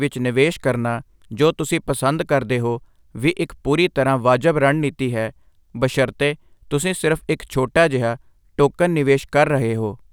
ਵਿੱਚ ਨਿਵੇਸ਼ ਕਰਨਾ ਜੋ ਤੁਸੀਂ ਪਸੰਦ ਕਰਦੇ ਹੋ, ਵੀ ਇੱਕ ਪੂਰੀ ਤਰ੍ਹਾਂ ਵਾਜਬ ਰਣਨੀਤੀ ਹੈ, ਬਸ਼ਰਤੇ ਤੁਸੀਂ ਸਿਰਫ ਇੱਕ ਛੋਟਾ ਜਿਹਾ, ਟੋਕਨ ਨਿਵੇਸ਼ ਕਰ ਰਹੇ ਹੋ।